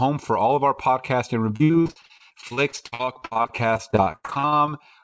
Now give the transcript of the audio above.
home for all of our podcast and reviews, flickstalkpodcast.com.